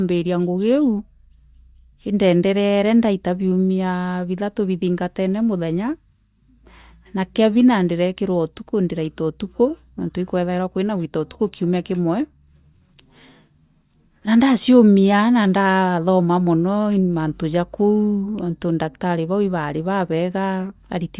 ndikwambiria ngugi iu indaendeleco ndaita biumia bithatu bithingatene muthenya na kia bina ndiraikirwa utuku ndirarita utuku ikwethagirwa kwina kuritu utuku kiumia kimwe nandaciumia na ndaathoma mono mantu ja koa niuntu daktari bau ibaari babega ariti